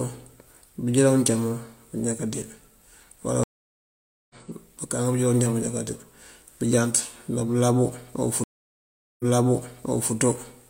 bëënjëlan mëëncaamúu injá káande uwal Uunkáak bëënjëlan unjáamuu maanjá káande bëëjánt ná bëëláabu, o ufúuto,